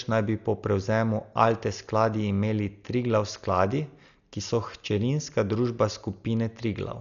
naj bi po prevzemu Alte Skladi imeli Triglav Skladi, ki so hčerinska družba Skupine Triglav.